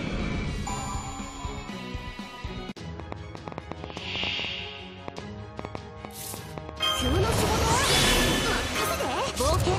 急の仕事は任せて冒険